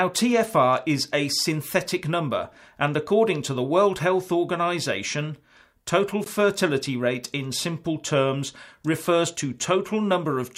TFR is a synthetic number, and according to the World Health Organization, Total fertility rate in simple terms refers to total number of